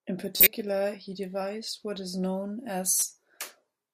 In particular he devised, what is now known as,